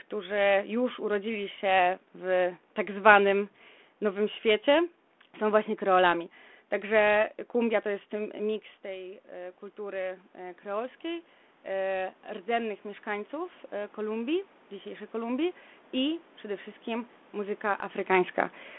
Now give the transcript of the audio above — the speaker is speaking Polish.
którzy już urodzili się w tak zwanym Nowym Świecie, są właśnie kreolami. Także kumbia to jest miks tej y, kultury y, kreolskiej, y, rdzennych mieszkańców y, Kolumbii, dzisiejszej Kolumbii i przede wszystkim muzyka afrykańska.